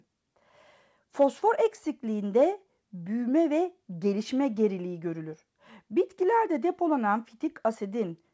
Fosfor eksikliğinde büyüme ve gelişme geriliği görülür. Bitkilerde depolanan fitik asidin